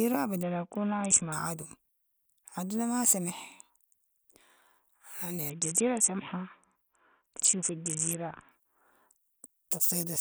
بدل اكون عايش مع عدو، عدو ده ما سمح، يعني الجزيرة سمحة، بتشوف الجزيرة، تصيد